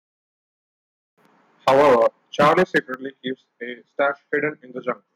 However, Charlie secretly keeps a stash hidden in the jungle.